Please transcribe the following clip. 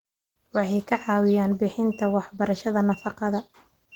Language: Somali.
Waxay ka caawiyaan bixinta waxbarashada nafaqada.